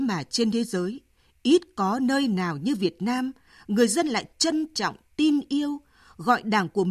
mà trên thế giới, Ít có nơi nào như Việt Nam, người dân lại trân trọng, tin yêu, gọi đảng của